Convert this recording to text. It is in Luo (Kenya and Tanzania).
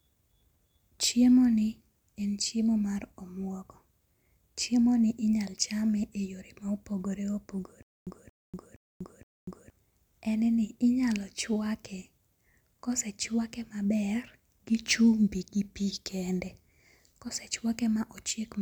Chiemoni en chiemo mar omuogo. Chiemoni inyal chame e yore ma opogore opogore. en ni inyalo chwake kosechwake maber gi chumbi gi pi kende. kosechwake ma ochiek